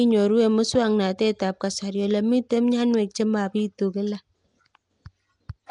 inyoru eng' muswog'natet ab kasari ole mito mianwek che mapitu kila